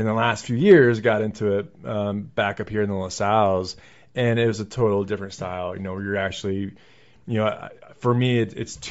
the last few years got into it um, back up here in the La Sal's, and it was a total different style. You know, you're actually, you know, for me it, it's two